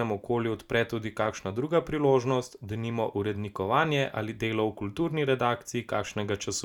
okolju odpre tudi kakšna druga priložnost, denimo urednikovanje ali delo v kulturni redakciji kakšnega